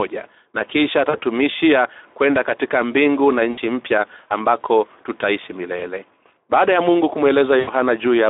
moja na kisha atatumishia kwenda katika mbingu na nchi mpya ambako tutaishi milele baada ya mungu kumweleza yohana juu ya